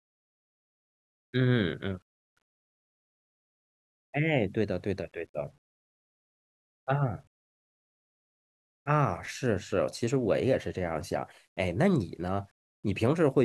嗯嗯，哎，对的对的对的，啊啊是是，其实我也是这样想。哎，那你呢？你平时会